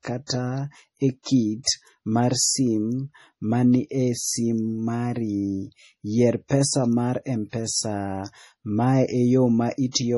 kata e kit mar sim mani e sim mari. Yier pesa mar Mpesa, mae e yo ma itiyogodo